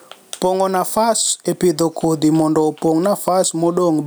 pongo nafas en pidho kodhi mondo opong nafas modong